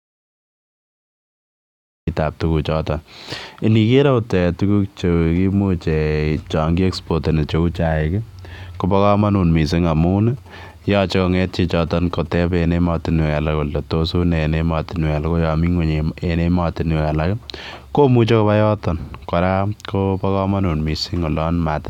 ngowaal beit ab tuguuk chotoon inikeer akoot eeh tuguuk chaan kiexporteni che uu chaik koba kamanuut missing amuun yachei konai kole tos unee ematinweek alaak ii komuchei kobaa yotoon kora koba kamanuut olaan mates